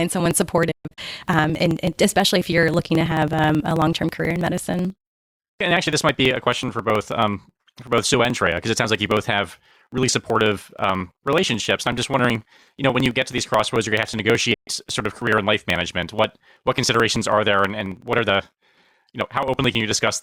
someone supportive, um, and, and, especially if you're looking to have um, a long term career in medicine. And actually, this might be a question for both um, for both Sue and Shreya, because it sounds like you both have really supportive um, relationships. And I'm just wondering, you know, when you get to these crossroads, you're going to have to negotiate sort of career and life management. What what considerations are there and, and what are the you know how openly can you discuss